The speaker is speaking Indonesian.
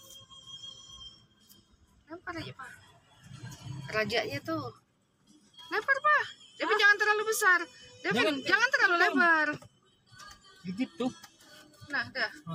lempar aja pak rajanya tuh lempar besar Devin jangan, jangan terlalu jangan. lebar gigit tuh nah dah